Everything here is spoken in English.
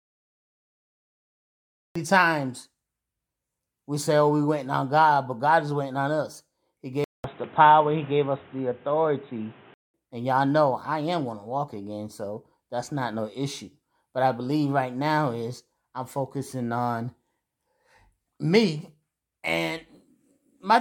many times we say, oh, we waiting on God, but God is waiting on us. He gave us the power, He gave us the authority. And y'all know I am going to walk again, so that's not no issue. But I believe right now is I'm focusing on me. And my